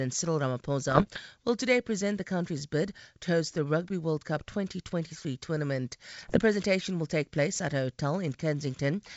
Cyril Ramaphosa will today present the country's bid to host the Rugby World Cup 2023 tournament. The presentation will take place at a hotel in Kensington